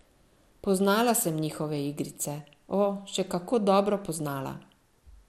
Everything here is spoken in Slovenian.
Poznala sem njihove igrice, o, še kako dobro poznala!